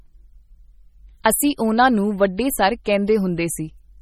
ਅਸੀਂ ਉਹਨਾਂ ਨੂੰ ਵੱਡੇ ਸਰ ਕਹਿੰਦੇ ਹੁੰਦੇ ਸੀ.